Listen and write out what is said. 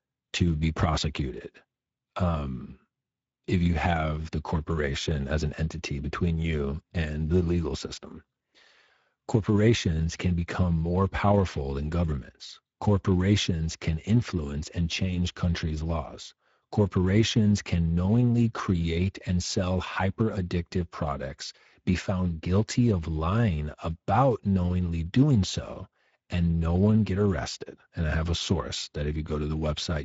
to be prosecuted. Um, if you have the corporation as an entity between you and the legal system. Corporations can become more powerful than governments. Corporations can influence and change countries' laws. Corporations can knowingly create and sell hyper addictive products, be found guilty of lying about knowingly doing so, and no one get arrested. And I have a source that if you go to the website,